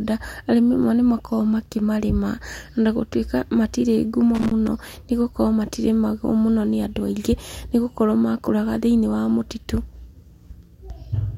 arĩmi amwe nĩmakoragwo makĩmarĩma onagũtuĩka matirĩ ngumo mũno, nĩgũkorwo matirĩmagwo mũno nĩ andũ aingĩ nĩgũkorwo makũraga thĩinĩ wa mũtitũ.